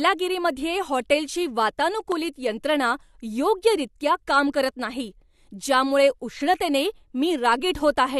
येलागिरीमध्ये हॉटेलची वातानुकूलित यंत्रणा योग्यरित्या काम करत नाही, ज्यामुळे उष्णतेने मी रागीट होत आहे.